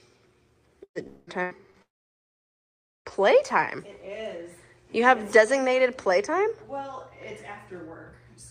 is it dinner time? playtime. It is. You have it's designated playtime? Well, it's after work. So